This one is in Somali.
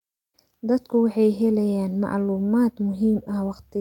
Dadku waxay helayaan macluumaad muhiim ah waqtiga.